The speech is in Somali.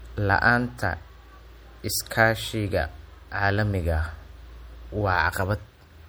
La'aanta iskaashiga caalamiga ah waa caqabad.